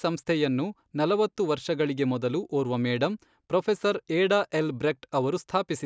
ಸಂಸ್ಥೆಯನ್ನು ನಲವತ್ತು ವರ್ಷಗಳಿಗೆ ಮೊದಲು, ಓರ್ವ madam, professor Ada L Brecht ಅವರು ಸ್ಥಾಪಿಸಿದರು.